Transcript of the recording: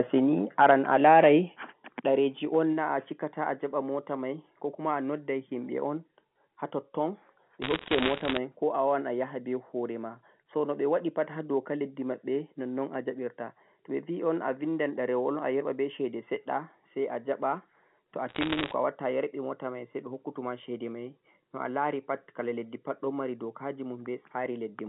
yasi ni aran a laran dereji on na a chikata a jaba mota mai ko kuma a noddai himbe on ha totton beh hokke mota mai ko'a wawana a yaha beh horema so no beh wadi pat ha doka leddi mabbe nonnon a jabirta to beh vi on a vindan deruwol a yerba beh chede sedda sai a jaba to'a timmini ko'a watta a yarbi mota mai sai beh hokkutuma chede mai no'a lari pat kala leddi pat do mari dokaji mun beh tsari leddi